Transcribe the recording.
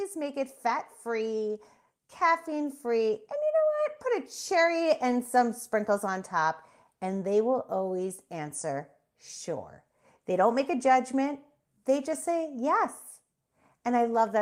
make it fat free, caffeine free, and you know what? Put a cherry and some sprinkles on top and they will always answer sure. They don't make a judgment, they just say yes. And I love